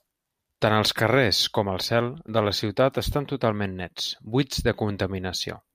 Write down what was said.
Tant els carrers com el «cel» de la ciutat estan totalment nets, buits de contaminació.